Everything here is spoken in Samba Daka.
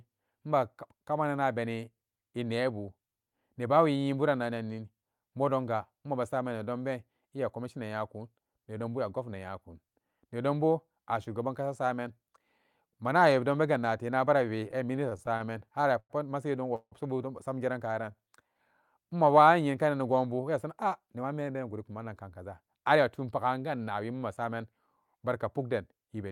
ɛma kamana beni nebu, neban wi yeburanni modonga mabasaman nedonben ɛya commissioner yakun nedon ba a gomna yakun nedon bo a shugaban kasa saman manawe don be ganate na barabe a million saman har a masayi wobsabu samgeran karan ma wayin nyenkanan ɛ gonbu iya saranan ah neran a guri kaman kan kaza har iya tun pa'aganna wimasamen barka pukden wi be